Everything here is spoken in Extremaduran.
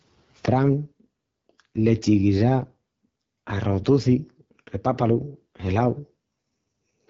Fran, lechi guisá, arrós duci, repápalus, gelau,